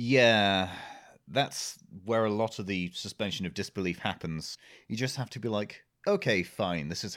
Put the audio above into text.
Yeah, that's where a lot of the suspension of disbelief happens. You just have to be like, okay, fine, this is